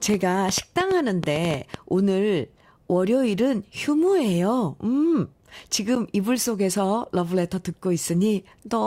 제가 식당 하는데 오늘 월요일은 휴무예요. 음, 지금 이불 속에서 러브레터 듣고 있으니